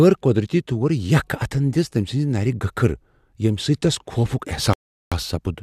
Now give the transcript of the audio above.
غٲر قودرتی طور یخ اتھٕن دِژ تمہِ سٕنزِ نرِ گٕكھٕر، ییمہِ سۭتۍ تس خوفُك احساس سپُد ۔